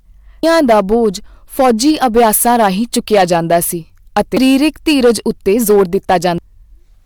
ਕਈਆਂ ਦਾ ਬੋਝ ਫ਼ੌਜੀ ਅਭਿਆਸਾਂ ਰਾਹੀਂ ਚੁੱਕਿਆ ਜਾਂਦਾ ਸੀ ਅਤੇ ਸਰੀਰਕ ਧੀਰਜ ਉੱਤੇ ਜ਼ੋਰ ਦਿੱਤਾ ਜਾਂਦਾ